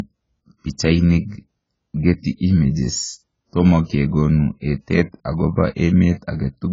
pichainig Getty Images �toma kegonu etet agoba emet agetugul